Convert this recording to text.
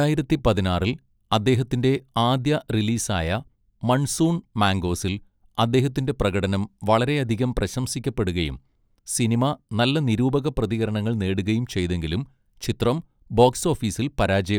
രണ്ടായിരത്തിപതിനാറിൽ അദ്ദേഹത്തിന്റെ ആദ്യ റിലീസായ മൺസൂൺ മാംഗോസിൽ അദ്ദേഹത്തിന്റെ പ്രകടനം വളരെയധികം പ്രശംസിക്കപ്പെടുകയും സിനിമ നല്ല നിരൂപക പ്രതികരണങ്ങൾ നേടുകയും ചെയ്തെങ്കിലും ചിത്രം ബോക്സോഫീസിൽ പരാജയപ്പെട്ടു.